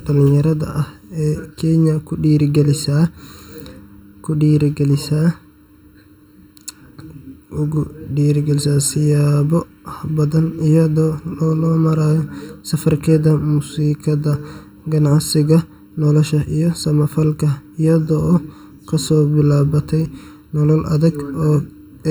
dhalinyarada ah ee Kenya ugu dhiirrigelisay siyaabo badan iyada oo loo marayo safarkeeda muusikada, qanacsiga nolosha, iyo samafalka. Iyada oo ka soo bilaabatay nolol adag oo